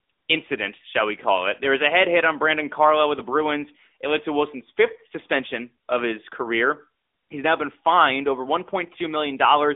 incident, shall we call it. There was a head hit on Brandon Carlo with the Bruins. It led to Wilson's fifth suspension of his career. He's now been fined over $1.2 million